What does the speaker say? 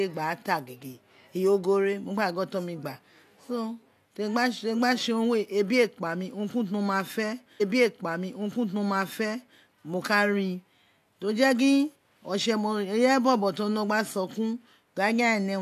gba ra ta gege eyi ogho re mo gba gin oton mi gba so temi gba tse urun we ebi we kpai urun ki urun ti mo ma fe mo ka ri o je gin ireye bobo to no gba sokun gin aghan ee ne